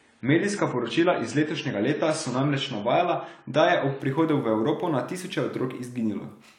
Medijska poročila iz letošnjega leta so namreč navajala, da je ob prihodu v Evropo na tisoče otrok izginilo.